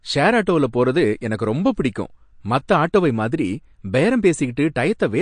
share ஆட்டோவுல போறது எனக்கு ரொம்ப பிடிக்கும் மத்த ஆட்டோவை மாதிரி பேரம் பேசிக்கிட்டு டயத்த